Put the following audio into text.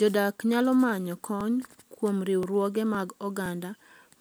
Jodak nyalo manyo kony kuom riwruoge mag oganda